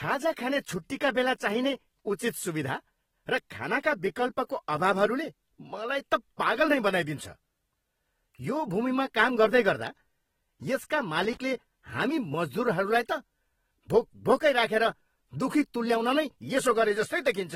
खाजा खाने छुट्टीका बेला चाहिने उचित सुविधा र खानाका विकल्पको अभावहरूले मलाई त पागल नै बनाइदिन्छ। यो भूमिमा काम गर्दैगर्दा यसका मालिकले हामी मजदुरहरूलाई त भोक भोकै राखेर दुखी तुल्याउन नै यसो गरेजस्तै देखिन्छ